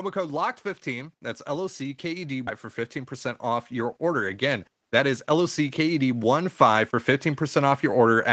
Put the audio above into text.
code LOCKED15, that's L O C K E D 5 for 15% off your order. Again, that is L O C K E D 1 5 for 15% off your order